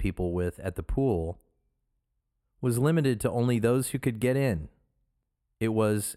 people with at the pool was limited to only those who could get in. It was,